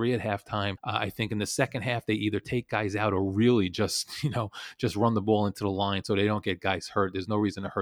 at halftime. Uh, I think in the second half they either take guys out or really just, you know, just run the ball into the line so they don't get guys hurt. There's no reason to hurt